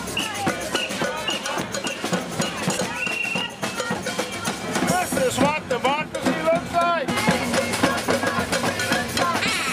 democracy looks like.